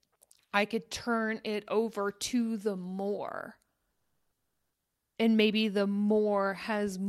I could turn it over to the more. And maybe the more has